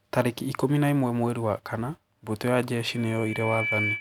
Tarĩki ikũmi na ĩmwe mweri wa kana, mbũtũ ya njeshi nĩ yoire wathani.